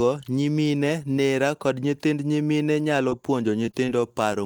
nyimine, nera, kod nyithind nyimine nyalo puonjo nyithindo paro